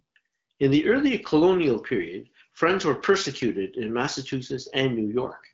In the early colonial period Friends were persecuted in Massachusetts and New York.